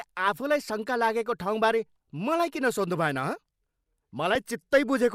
आफूलाई शङ्का लागेको ठाउँबारे मलाई किन सोध्नुभएन, हँ? मलाई चित्तै बुझेको